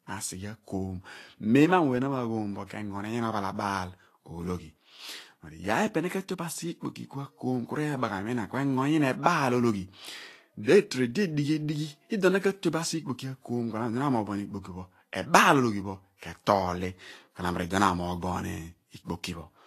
asighe akoom meen mo amuen na maagho bo k'engo nyina ophalabaal ologhi iyaar pho epe na ka/tue bo asighe ikpoki akoom ku kengo inna ebaal ologhi loor idi idi edighi edighi ghalamo iduon na ka/tue bo asighe ikpoki pho, ebaal ologhi ke tol li ghalamo r'iduon na amooghu booni ikpoki pho.